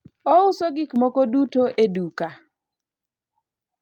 ouso gik moko duto e duke